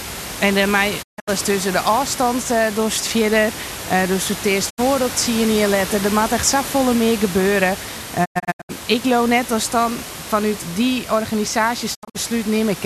en de eh, mij helst tussen de afstand uh, dorst verder. Eh, dus het eerst voor op het zien je letten. Er moet echt volle meer gebeuren. Ehm, ik loop net als dan vanuit die organisatie zo'n besluit nemen